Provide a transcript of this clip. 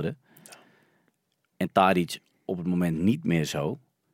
En Tadic op het moment niet meer zo.